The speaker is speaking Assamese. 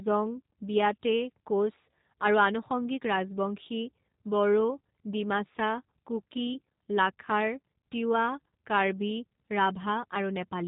হাজং, বিয়াটে, কোচ আৰু আনুষংগিক ৰাজবংশী, বড়ো, ডিমাছা, কুকি, লাখাৰ, তিৱা, কাৰ্বি, ৰাভা আৰু নেপালী।